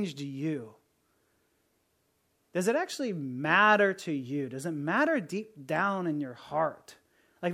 you? Does it actually matter to you? Does it matter deep down in your heart? Like,